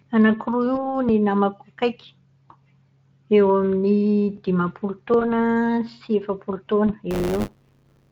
Anaky roa ny namako akaiky. Eo amin'ny dimampolo taona sy efapolo taona eo ho eo.